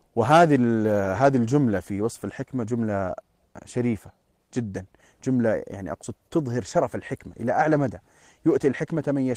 وهذه هذه الجملة في وصف الحكمة جملة شريفة جدا جملة يعني أقصد تظهر شرف الحكمة إلى أعلى مدى يؤتي الحكمة من